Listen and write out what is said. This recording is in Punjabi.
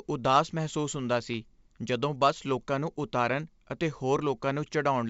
ਉਦਾਸ ਮਹਿਸੂਸ ਹੁੰਦਾ ਸੀ ਜਦੋਂ ਬੱਸ ਲੋਕਾਂ ਨੂੰ ਉਤਾਰਨ ਅਤੇ ਹੋਰ ਲੋਕਾਂ ਨੂੰ ਚੜ੍ਹਾਉਣ